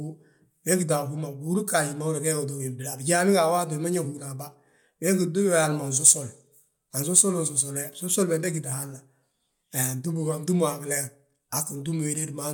hú, we gíta a hú ma, gihúri ghaaji ma gi ma uteeg yóbdiyobdina. Bijaa bége a waati we, wi ma ñe húrna a bà, we gí tíw wi hal ma nsosol, ansosoli soslini, bsosoli be begíti halla? Antúmwi a gileer angin túm wédi hemma, aa